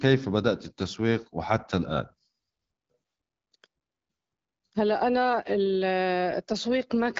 كيف بدأت التسويق وحتى الآن؟ هلا انا التسويق ما